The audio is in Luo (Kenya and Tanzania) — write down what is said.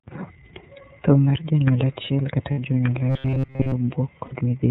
Thoo mar janyuol achiel kata jonyuol ariyo kelo buok kod midhiero